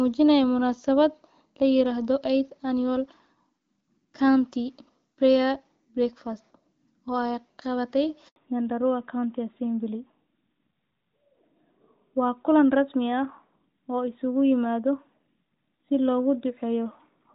Muujinay muunasawat la yiraahdo, Eight Annual County Prayer Breakfast, oo ay qabatay Nyandarua County Assembly. Waa kulan rasmi ah oo isugu yimaado si loogu duceeyo